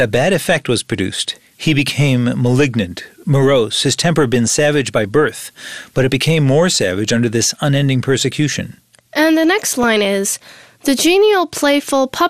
a bad effect was produced. He became malignant, morose, his temper been savage by birth, but it became more savage under this unending persecution. And the next line is The genial, playful,